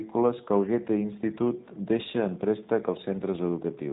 pel·lícules que el Goethe-Institut deixa en préstec als centres educatius.